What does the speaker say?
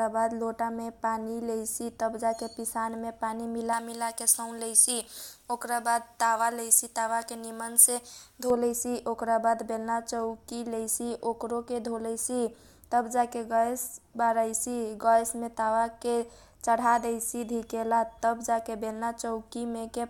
बाद लोटामे पानी लैसी। तब जाके पिसानमे पानी मिला मिला के सौन लैसी ओकरा बाद ताबा लैसी ताबाके निमनसे धोलैसी ओकरा बाद बेलना चौकी लैसी। ओकरोके धोलैसी तब जाके गैस बारैसी गैसमे चाडा दैसी ताबा धिकेला तब जाके बेलना चौकीमे के